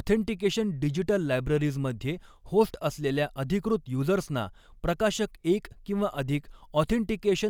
authentication digital लायब्ररीजमध्ये host असलेल्या अधिकृत युजर्सना प्रकाशक एक किंवा अधिक ऑथेंटिकेशन